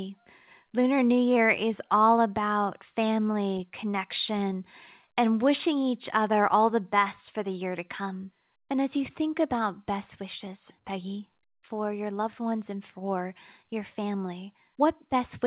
Lunar New Year is all about family, connection, and wishing each other all the best for the year to come. And as you think about best wishes, Peggy, for your loved ones and for your family, what best